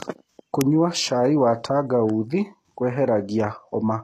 Kũnyua cai wa tangaũthĩ kweheragĩa homa